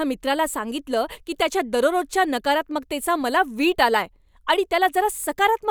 मित्राला सांगितलं की त्याच्या दररोजच्या नकारात्मकतेचा मला वीट आलाय आणि त्याला जरा सकारात्मक